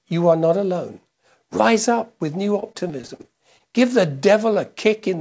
You are not alone. Rise up with new optimism. Give the devil a kick in